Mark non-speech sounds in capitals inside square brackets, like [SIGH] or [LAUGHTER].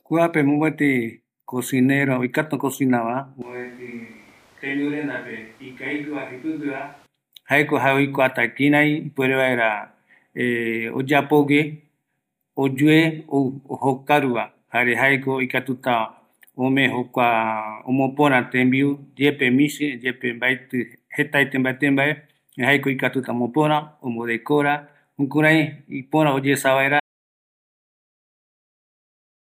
﻿Kuape mopeti cosinera oikatu ocosinava, mopeti tembiurendape ikavigueva jepigueva jaeko jae oikuata kirai ipuere vaera [HESITATION] oyapogue oyue ou okaruva jare jaeko oikatuta ome jare omopöra tembiu yepe misi, yepe mbaeti jeta ete mbate mbae erei jaeko oikatuta omopöra, ombodekora jukurai ipöra oyesa vaera, reta